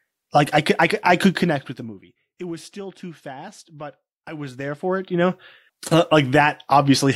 like I could, I could, I could connect with the movie. It was still too fast, but I was there for it. You know, uh, like that obviously